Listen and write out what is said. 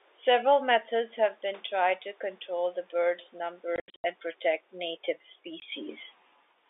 Several methods have been tried to control the bird's numbers and protect native species.